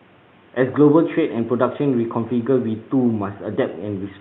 as global trade and production reconfigure we too must adapt and